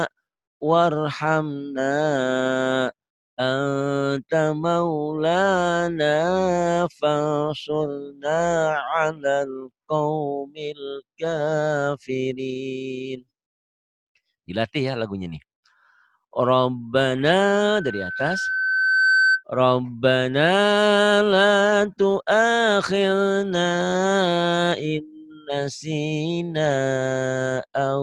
وارحمنا أنت مولانا فانصرنا على القوم الكافرين Dilatih ya lagunya nih. Rabbana dari atas. Rabbana la tu'akhirna in nasina